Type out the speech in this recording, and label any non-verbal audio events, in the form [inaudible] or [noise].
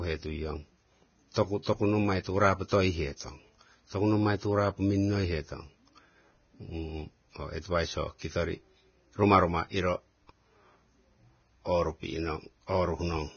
tu'hetuiyong, toku nommai turapo toihetong, toku nommai turapo minnoihetong, [hesitation] ho advise ho kitori rumaruma iro orupi'nong oruh nong.